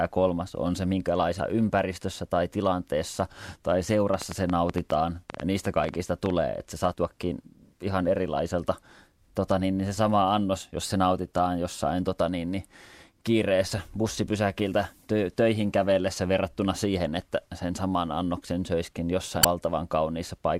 kolmas on se, minkälaisessa ympäristössä tai tilanteessa tai seurassa se nautitaan. Ja niistä kaikista tulee, että se saattaa maistuakin ihan erilaiselta. Tota niin, niin se sama annos, jos se nautitaan jossain tota niin, niin kiireessä bussipysäkiltä tö- töihin kävellessä verrattuna siihen, että sen saman annoksen söiskin jossain valtavan kauniissa